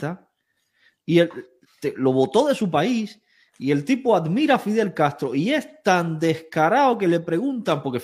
y lo votó de su país y el tipo admira a Fidel Castro y es tan descarado que le preguntan, porque